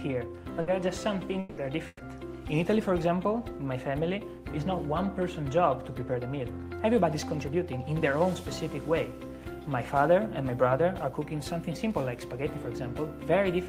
here, but there are just some things are different. In Italy, for example, in my family, it's not one person job to prepare the meal. Everybody's contributing in their own specific way. My father and my brother are cooking something simple like spaghetti, for example, very